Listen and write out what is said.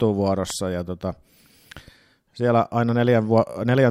vastuuvuorossa ja tota, siellä aina neljän, neljän